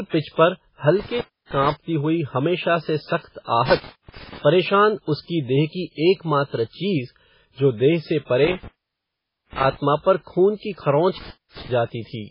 pitch पर, हल्के कांपती हुई हमेशा से सख्त आहत, परेशान उसकी देह की एकमात्र चीज़, जो देह से परे, आत्मा पर खून की खरोंच जाती थी